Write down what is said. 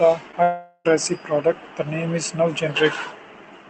the Hugh Tracey product, the name is now generic.